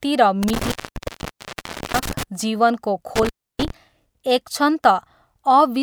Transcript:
र जीवनको एकक्षण त